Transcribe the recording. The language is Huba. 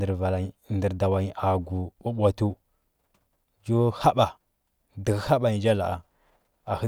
ndər dawa nyi a go bwabwatu cho haba dəhə haba nyi cha la. a a